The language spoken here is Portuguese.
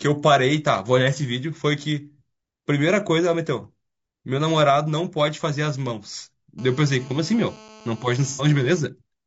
que eu parei, tá, vou olhar esse vídeo, foi que. Primeira coisa, ela meteu. Meu namorado não pode fazer as mãos. Daí Eu pensei, como assim, meu? Não pode no salão de beleza?